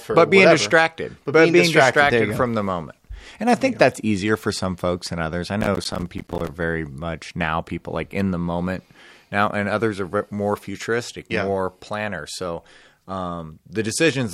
or but being whatever. distracted, but, but being, being, distracted, distracted from the moment. And I think that's easier for some folks than others. I know some people are very much now people like in the moment now, and others are more futuristic, yeah. more planner. So um, the decisions